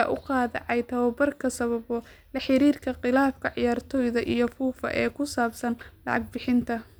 u qaadacay tababarka sababo la xiriira khilaafka ciyaartoyda iyo Fufa ee ku saabsan lacag bixinta.